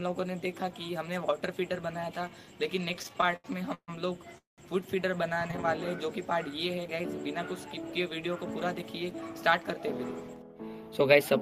लोगों ने देखा कि हमने वाटर फीडर बनाया था लेकिन नेक्स्ट पार्ट में हम लोग फूड फीडर बनाने वाले हैं जो कि पार्ट ये है गैस बिना कुछ स्किप किए वीडियो को पूरा देखिए स्टार्ट करते वीडियो सो गैस